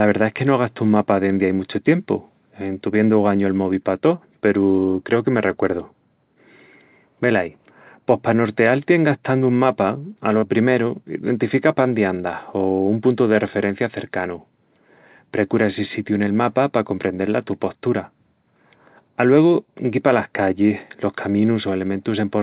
verdá es que no gastu un mapa dendi ai muchu tiempu en tuviendu ogañu el mobi pa tó, peru creu que me recuerdu... velaí... Pos pa norteal-ti en gastandu un mapa, alo primeru, dentifica pándi andas o un puntu de referencia cercanu. Precura essi sitiu nel mapa pa comprendel la tu postura. Aluegu, guipa las callis, los caminus o elementus